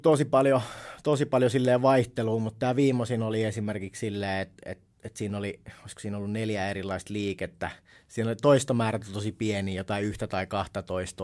tosi paljon, tosi paljon silleen vaihtelua, mutta tämä viimeisin oli esimerkiksi silleen, että, että että siinä oli, olisiko siinä ollut neljä erilaista liikettä. Siinä oli toistomäärät tosi pieni, jotain yhtä tai kahta toistoa,